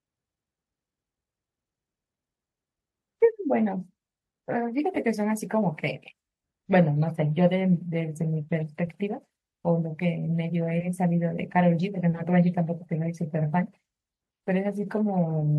Bueno, eh, fíjate que son así como que Bueno, no sé, yo de- desde mi perspectiva, o lo que medio he sabido de Karol G, porque no te voy a decir tampoco que soy súper fan, pero es así como,